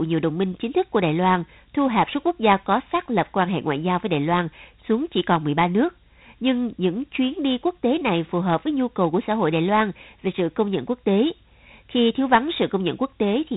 nhiều đồng minh chính thức của Đài Loan, thu hẹp số quốc gia có xác lập quan hệ ngoại giao với Đài Loan xuống chỉ còn 13 nước. Nhưng những chuyến đi quốc tế này phù hợp với nhu cầu của xã hội Đài Loan về sự công nhận quốc tế. Khi thiếu vắng sự công nhận quốc tế thì